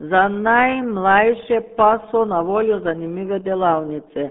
Za najmlajše pa so na voljo zanimive delavnice.